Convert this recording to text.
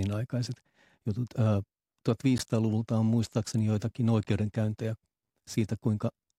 aikaiset jutut. 1500-luvulta on muistaakseni joitakin oikeudenkäyntejä siitä, kuinka